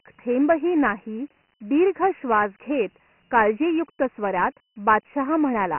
थेंबही नाही दीर्घ श्वास घेत काळजीयुक्त स्वरात बादशहा म्हणाला.